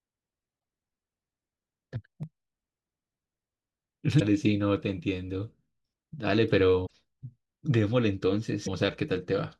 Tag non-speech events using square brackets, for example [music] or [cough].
[laughs] Dale, sí, no, te entiendo. Dale, pero... Démosle entonces, vamos a ver qué tal te va.